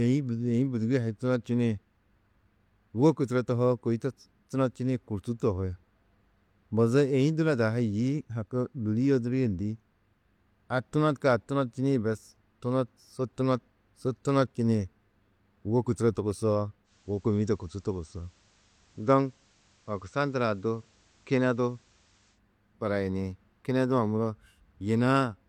êĩ bûdugi a hi tunot činĩ wôku turo tohoo, kôi to tunotčinĩ kûrtu tohi » Mbozoo, êĩ dunodo a hi yî haki lûli yodirîe ndî. A tunotkaa tunotčinĩ bes tunot su tunot su tunot su tunot činĩ wôku turo togusoo, wô kômiĩ to kûrtu togusi. horkusa ndurã du kinedu barayini. Kinedu-ã muro yina-ã